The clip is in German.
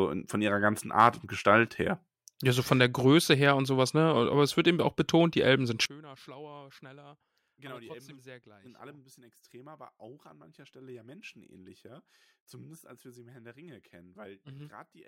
in, von ihrer ganzen Art und Gestalt her. Ja, so von der Größe her und sowas, ne? Aber es wird eben auch betont, die Elben sind schöner, schlauer, schneller. Genau, aber die trotzdem Elben sehr gleich. In ja. alle ein bisschen extremer, aber auch an mancher Stelle ja menschenähnlicher. Zumindest als wir sie im Herrn der Ringe kennen, weil mhm. gerade die